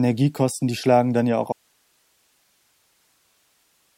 Energiekosten, die schlagen dann ja auch